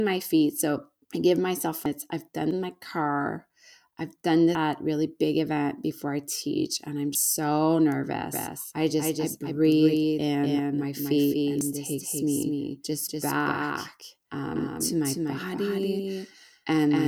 my feet. So I give myself five minutes. I've done in my car. I've done this at really big event before I teach, and I'm just so nervous. I just I breathe in my feet, and this takes me just back um, to my body and my